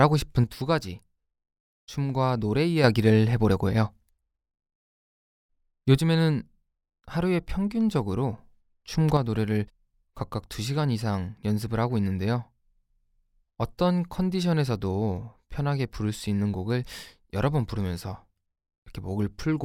싶은 두 가지 춤과 노래 이야기를 해보려고 해요. 요즘에는 하루에 평균적으로 춤과 노래를 각각 2시간 이상 연습을 하고 있는데요. 어떤 컨디션에서도 편하게 부를 수 있는 곡을 여러 번 부르면서 이렇게 목을 풀고